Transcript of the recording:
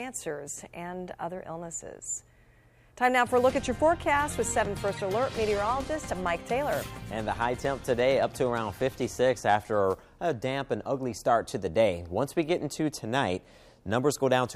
cancers and other illnesses. Time now for a look at your forecast with 7 First Alert meteorologist Mike Taylor. And the high temp today up to around 56 after a damp and ugly start to the day. Once we get into tonight, Numbers go down to